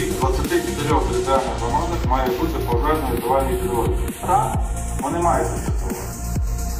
24 територіальних громадах має бути пожежно-рятувальні підрозділи. Та вони мають существувати.